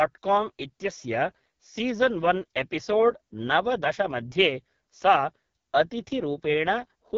dot com इत्यस्य season one episode नवदश मध्ये सा अतिथिरूपेण